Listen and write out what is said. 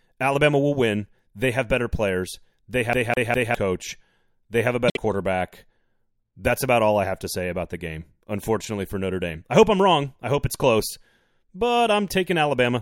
Alabama will win. They have better players. They have coach. They have a better quarterback. That's about all I have to say about the game, unfortunately for Notre Dame. I hope I'm wrong. I hope it's close. But I'm taking Alabama,